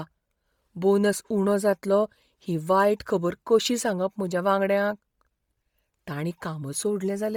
Bonus उणो जातलो ही वायट खबर कशीं सांगप म्हज्या वांगड्यांक? तांणी कामच सोडलें